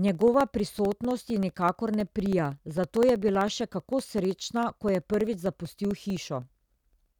Njegova prisotnost ji nikakor ne prija, zato je bila še kako srečna, ko je prvič zapustil hišo.